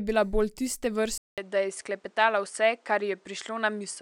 bila bolj tiste vrste, da je izklepetala vse, kar ji je prišlo na misel.